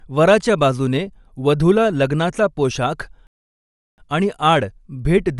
वराच्या बाजूने वधूला लग्नाचा पोशाख आणि 'आड' भेट